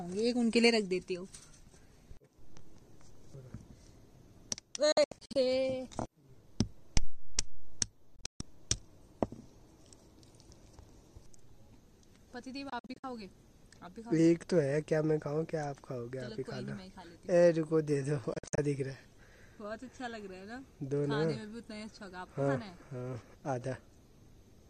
खाऊंगी एक उनके लिए रख देती हूँ पति देव आप भी खाओगे आप भी एक तो है क्या मैं खाऊं क्या आप खाओगे आप ही खाना ए रुको दे दो अच्छा दिख रहा है बहुत अच्छा लग रहा है ना दोनों खाने में भी उतना ही अच्छा होगा आपको हाँ, खाना है हाँ, आधा